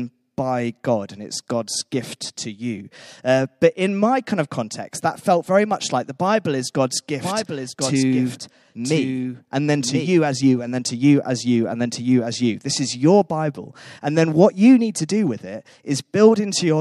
by God and it's God's gift to you. Uh, but in my kind of context, that felt very much like the Bible is God's gift to me and then to you as you, and then to you as you, and then to you as you. This is your Bible. And then what you need to do with it is build into your